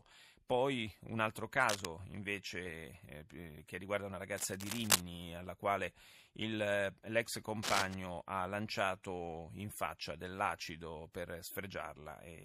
poi un altro caso invece eh, che riguarda una ragazza di Rimini alla quale il, eh, l'ex compagno ha lanciato in faccia dell'acido per sfregiarla,